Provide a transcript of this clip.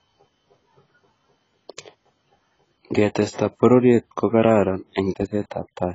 ngetesta pororiet ko kararan eng teset ab tai